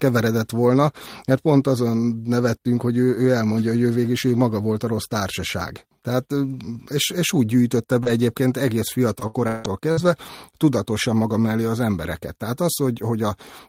keveredett volna, mert pont azon nevettünk, hogy ő, ő elmondja, hogy ő végig is ő maga volt a rossz társaság. Tehát, és, és úgy gyűjtötte be egyébként egész fiatal korától kezdve, tudatosan maga mellé az embereket. Tehát az, hogy, hogy a,